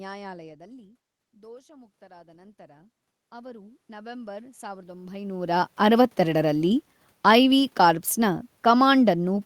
ನ್ಯಾಯಾಲಯದಲ್ಲಿ ದೋಷಮುಕ್ತರಾದ ನಂತರ, ಅವರು ನವೆಂಬರ್ ಸಾವಿರದ ಒಂಬೈನೂರ ಅರವತ್ತೆರಡರಲ್ಲಿ ಐ ವಿ ಕಾರ್ಪ್ಸ್‌ನ ಕಮಾಂಡ್‌ ಅನ್ನು